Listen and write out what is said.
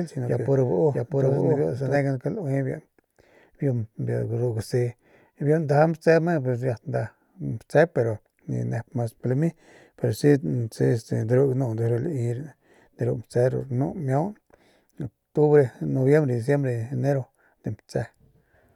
si no ya puro bau biu sanegan ke laui biu biu ru gusi biu ndaja matse me bi ndaja matse pero ni nep mas pi lami pero si de ru ganu deru lai rumatse de ru rnu miau octubre nobiembre diciembre enero nijiy matse.